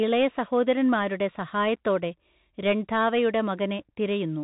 ഇളയ സഹോദരന്മാരുടെ സഹായത്തോടെ രൺധാവയുടെ മകനെ തിരയുന്നു.